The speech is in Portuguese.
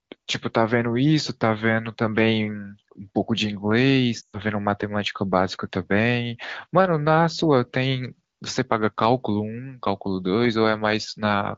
tipo tá vendo isso, tá vendo também um pouco de inglês, vendo matemática básica também. Mano, na sua tem você paga cálculo um, cálculo 2 ou é mais na